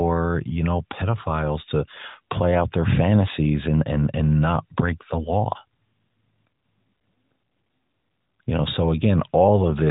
for you know pedophiles to play out their fantasies and and and not break the law. You know, so again, all of